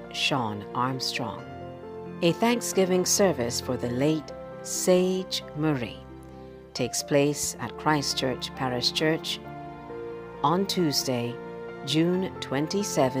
Sean Armstrong. A Thanksgiving service for the late Sage Murray takes place at Christ Church Parish Church on Tuesday, June 27,